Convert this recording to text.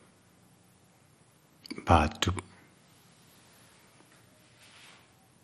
baa tüp.